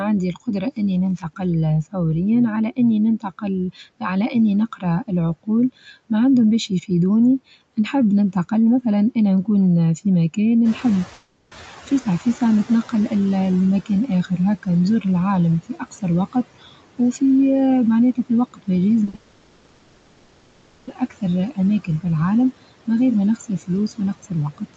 عندي القدرة إني ننتقل فوريا على إني ننتقل على إني نقرا العقول، ما عندهم باش يفيدوني نحب ننتقل مثلا أنا نكون في مكان نحب فيسع فيسع نتنقل لمكان آخر وهاكا نزور العالم في أقصر وقت وفي معناتها في وقت وچيز أكثر أماكن في العالم من غير ما نخسر فلوس ونخسر وقت.